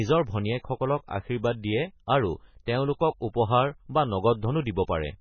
নিজৰ ভনীয়েকসকলক আশীৰ্বাদ দিয়ে আৰু তেওঁলোকক উপহাৰ বা নগদ ধনো দিব পাৰে।